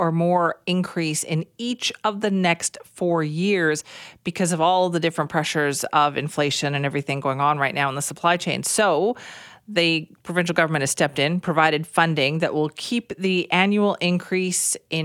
or more increase in each of the next four years because of all the different pressures of inflation and everything going on right now in the supply chain. So, the provincial government has stepped in, provided funding that will keep the annual increase in